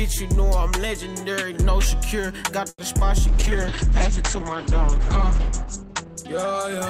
Bitch, you know I'm legendary. No secure. Got the spot secure. Pass it to my dog. Uh. Yeah,